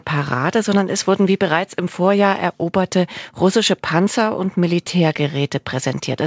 Parade, sondern es wurden wie bereits im Vorjahr eroberte russische Panzer und Militärgeräte präsentiert.